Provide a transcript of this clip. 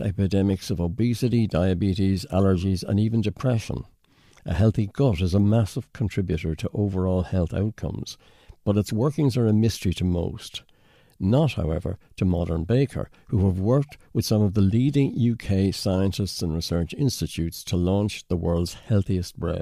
epidemics of obesity, diabetes, allergies, and even depression. A healthy gut is a massive contributor to overall health outcomes, but its workings are a mystery to most not, however, to modern Baker, who have worked with some of the leading UK scientists and research institutes to launch the world's healthiest bread.